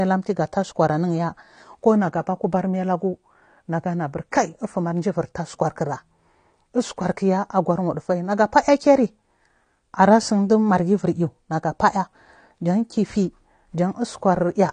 iamtiga ter uskur anuya kunagu akwa kuber miya legu neganu burky ufamar tibur tah sukura usku ya agur mudufagu nagu kai are tsin ɗnn margi bur my naga faya fan kifi jan uskkuray